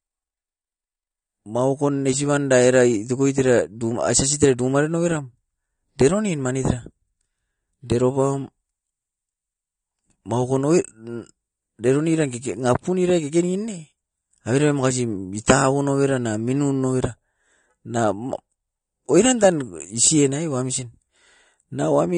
maukon nesipan dae ere tukuit era dum aisi aisi tera dumaroin oiram, deron nin mani tara. Deropam maukonoi deron oiran keken na punira kekenin ne, averepa makasin bitaun noveran a minun oiran. Oiran tan isi enai wamsin, nau wami